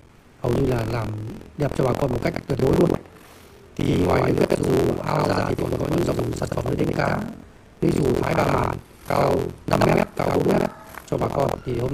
hầu như là làm đẹp cho bà con một cách tuyệt đối luôn thì ngoài nước quét dù ao ra thì còn có những dòng sản phẩm nuôi đánh cá lưới dù thái ba màn cao 5 m cao 4 m cho bà con thì hôm